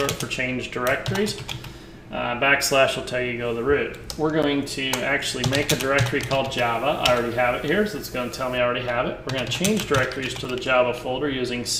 for change directories. Uh, backslash will tell you go the root. We're going to actually make a directory called Java. I already have it here, so it's gonna tell me I already have it. We're gonna change directories to the Java folder using